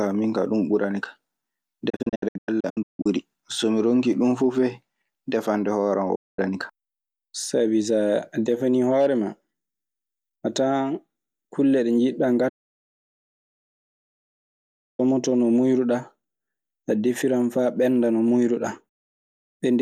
kaa min kaa ɗun ɓurani kan. Defaneede galle an duu ɓuri, so mi ronki ɗun fuu fey, defande hoore an ɓurani kan. Sabi so a defanii hoore maa. A tawan kulle ɗe njiɗɗaa ngaɗtaa somoto no muuyiruɗaa. A defiran faa ɓennda no muuyiruɗaa. Ɓenndii